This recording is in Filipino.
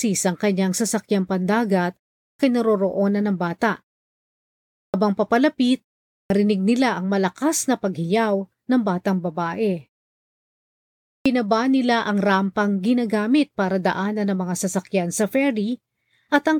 ang kanyang sasakyang pandagat kinaroroonan ng bata. Habang papalapit, narinig nila ang malakas na paghiyaw ng batang babae. Ibinaba nila ang rampang ginagamit para daanan ng mga sasakyan sa ferry at ang